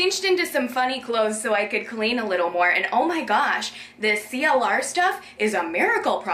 changed into some funny clothes so I could clean a little more and oh my gosh, this CLR stuff is a miracle